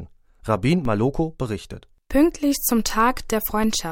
Rabin Maloko berichtet. Pünktlich zum Tag der Freundschaft